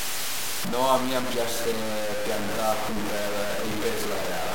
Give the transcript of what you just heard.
No, a mi an pias ste pianta cun i pesìla tèra